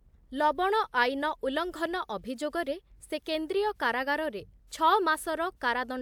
ଲବଣ ଆଇନ ଉଲ୍ଲଙ୍ଘନ ଅଭିଯୋଗରେ ସେ କେନ୍ଦ୍ରୀୟ କାରାଗାରରେ ଛଅ ମାସର କାରାଦଣ୍ଡରେ